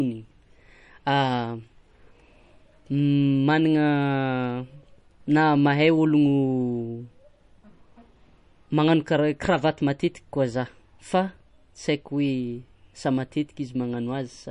managna na mahay ôlogno magnano cr- cravatte matetiky koa zaha fa tsy haiky hoe sa matetiky izy magnano azy sa